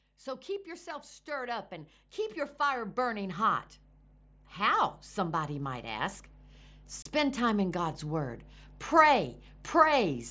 So keep yourself stirred up and keep your fire burning hot. How? Somebody might ask. Spend time in God's Word. Pray, praise,